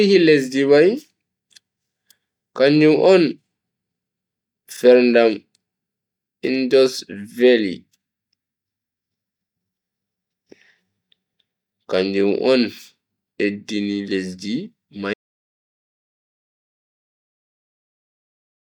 lesdi mai kanjum on ferndam indus vally. kanjum on beddini lesdi mai marugo